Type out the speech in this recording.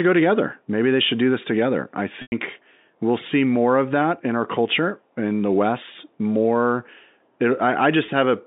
go together. Maybe they should do this together. I think we'll see more of that in our culture in the West. More, it, I, I, just have a